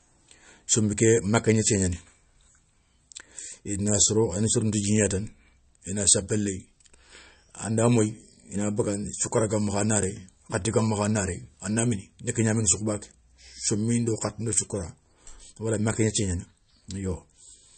sombi ké, maka niéthié niani, yo i na soro, ani sorono ti dji nia tane ina sapé léy anda moy ina bagandi soukara ga makha, ana réy khati, ga makha ana réy ana mini ndi ké nia mini soukhouba ké, sombi ndo khati ndo soukara wala maka niéthié niani yo.